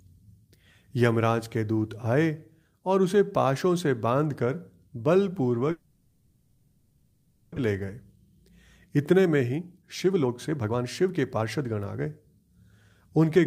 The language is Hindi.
यमराज के दूत आए और उसे पाशों से बांधकर बलपूर्वक ले गए इतने में ही शिवलोक से भगवान शिव के पार्षद गण आ गए उनके